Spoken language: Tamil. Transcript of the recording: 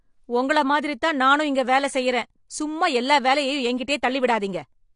உங்கள மாதிரி தான் நானும் இங்க வேலை செய்கிறேன், சும்மா எல்லா வேலையும் என்கிட்ட தள்ளி விடாதீங்க.